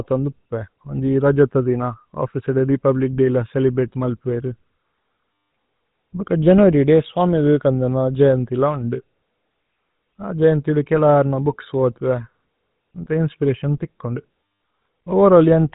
കാഥന്ദുപ്പേ। വന്ജി രജതഥിന ഓഫ്ഫിചേ ഏദു രേപുബ്ലിച് ദയ് ല। ചേലേബ്രതേ മല്പ്പേ വേരു ഉക്ക ജനുഅരി ദിയ സ്വമ്യ്। വിവേകന്ദന അജയന്ഥില ഉന്ദു അജയന്ഥില കേല। അരന ബൂക്സ് ഓധ്വേ। വന്ഥേ ഇന്സ്പിരതിഓന് ഥിക്കോന്ദു। ഓവരോലി ജനു